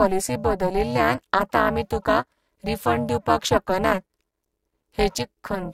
policy बदलिल्ल्यान आतां आमी तुका रिफंड दिवपाक शकनात हेची खंत